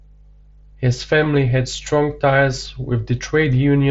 His family had strong ties with the trade-union